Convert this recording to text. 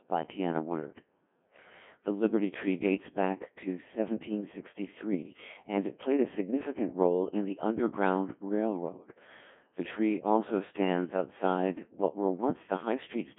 by Tiana Woodard. The Liberty Tree dates back to 1763 and it played a significant role in the Underground Railroad. The tree also stands outside what were once the High Street